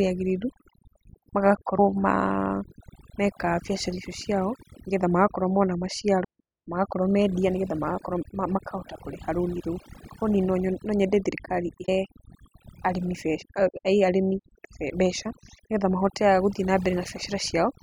rĩagĩrĩru magakorwo ma, meka biacara icio ciao nĩgetha magakorwo mona maciaro, magakorwo mendia nĩgetha makahota kũrĩha loan rũu. Koguo niĩ no nyende thirikari ĩhe arĩmi arĩmi mbeca, nĩgetha mahote a gũthiĩ na mbere na biacara ciao,